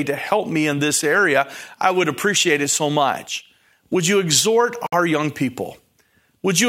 to help me in this area, I would appreciate it so much. Would you exhort our young people? Would you